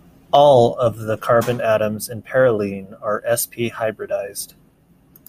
All of the carbon atoms in perylene are sp hybridized.